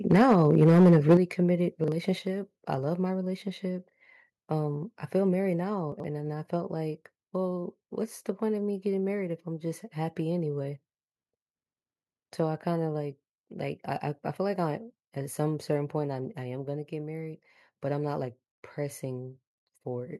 now. You know, I'm in a really committed relationship. I love my relationship. um, I feel married now, and then I felt like, well, what's the point of me getting married if I'm just happy anyway? So I kind of like, like I, I I feel like I at some certain point I'm I am gonna get married, but I'm not like pressing for it.